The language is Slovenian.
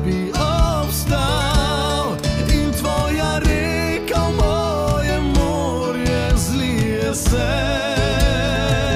bi